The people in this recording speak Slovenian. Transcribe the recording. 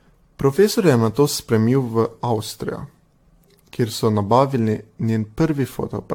Profesor jo je nato spremil v Avstrijo, kjer so nabavili njen prvi fotoaparat.